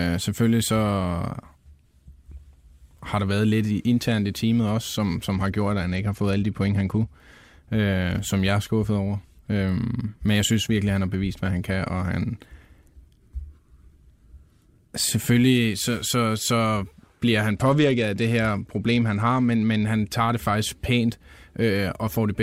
Øh, selvfølgelig så har der været lidt internt i teamet også, som, som har gjort, at han ikke har fået alle de point, han kunne, øh, som jeg er skuffet over. Øh, men jeg synes virkelig, at han har bevist, hvad han kan, og han... Selvfølgelig, så, så, så bliver han påvirket af det her problem, han har, men, men han tager det faktisk pænt øh, og får det